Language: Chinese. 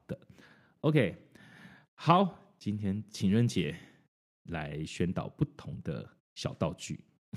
的。OK，好，今天情人节来宣导不同的小道具。